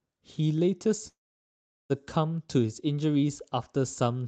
he later succumbed to his injuries after some